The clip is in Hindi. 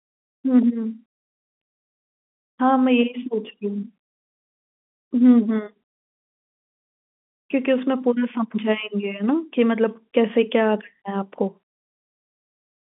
हम्म हाँ मैं यही सोच रही हूँ हम्म हम्म क्योंकि उसमें पूरा समझाएंगे है ना कि मतलब कैसे क्या करना है आपको